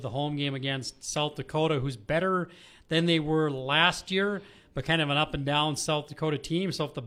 a home game against South Dakota, who's better than they were last year, but kind of an up and down South Dakota team. So if the